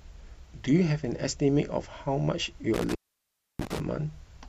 do you have an estimate of how much you're month